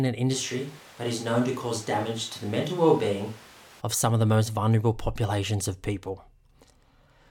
in an industry that is known to cause damage to the mental well-being of some of the most vulnerable populations of people?